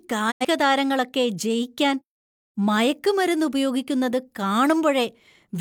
കായികതാരങ്ങളൊക്കെ ജയിക്കാൻ മയക്കുമരുന്ന് ഉപയോഗിക്കുന്നത് കാണുമ്പോഴേ